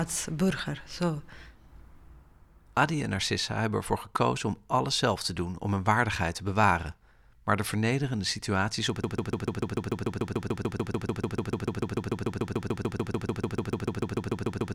burger. Zo. Adi en Narcissa hebben ervoor gekozen om alles zelf te doen om hun waardigheid te bewaren. Maar de vernederende situaties op het ook